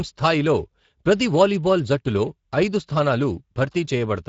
స్థాయిలో ప్రతి వాలీబాల్ జట్టులో ఐదు స్థానాలు భర్తీ చేయబడతాయి.